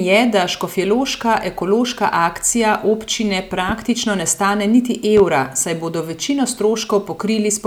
je, da škofjeloška ekološka akcija občine praktično ne stane niti evra, saj bodo večino stroškov pokrili s